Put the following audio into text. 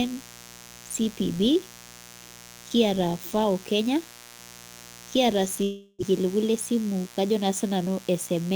NCPB kiata FAO Kenya kiata sii irkiliku lesimu ajo naa sinanu SMS.